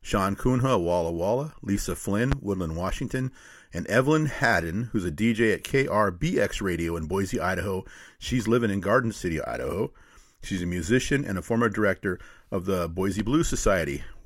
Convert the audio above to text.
Sean Kunha, Walla Walla, Lisa Flynn, Woodland, Washington, and Evelyn Haddon, who's a DJ at KRBX Radio in Boise, Idaho. She's living in Garden City, Idaho. She's a musician and a former director of the Boise Blues Society.